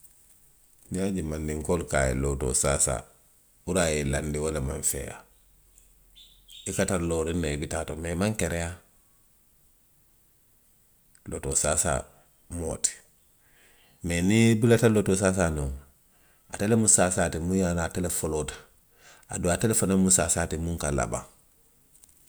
niŋ i ye a je mandinkoolu ko a ye lootoo saasaa, puru a ye i laandi wo le maŋ feeyaa. i ka tara looriŋ ne i bi taa to, mee i maŋ kereyaa. lootoo saasaa mu wo le ti. mee niŋ i bulata lootoo saasaa nooma, ate lemu saasaa ti muŋ ye a loŋ ate foloota. aduŋ ate le fanaŋ mu saasaa ti muŋ ka labaŋ.